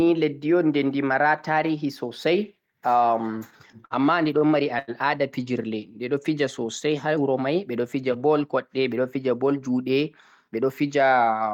ni leddi un di de mara tarihi sosai am, amma di ɗo mari al'ada fijirle, de ɗo fija sosai ha wuro mai, ɓe fija ball koɗɗe, ɓe fija ball juɗe, ɓe ɗo fija